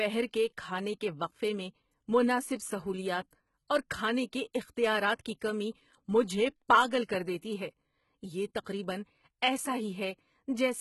دوپہر کے کھانے کے وقفے میں مناسب سہولیات اور کھانے کے اختیارات کی کمی مجھے پاگل کر دیتی ہے۔ یہ تقریبا ایسا ہی ہے جیسے